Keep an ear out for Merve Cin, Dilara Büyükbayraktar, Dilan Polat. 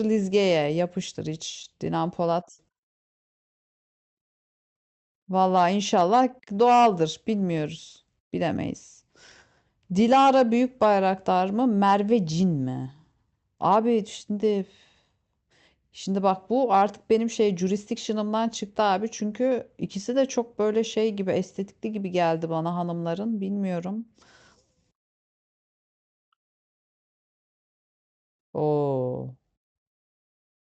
Lizge'ye. Yapıştır hiç. Dilan Polat. Valla inşallah doğaldır. Bilmiyoruz. Bilemeyiz. Dilara Büyükbayraktar mı? Merve Cin mi? Abi şimdi Şimdi bak bu artık benim şey jurisdiction'ımdan çıktı abi. Çünkü ikisi de çok böyle şey gibi estetikli gibi geldi bana hanımların. Bilmiyorum. Oo.